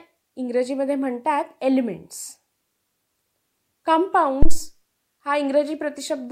इंग्रजीमध्ये म्हणतात elements compounds हा इंग्रजी प्रतिशब्द